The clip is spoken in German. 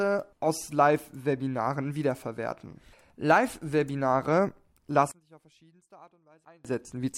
aus Live-Webinaren wiederverwerten. Live-Webinare lassen sich auf verschiedenste Art und Weise einsetzen, wie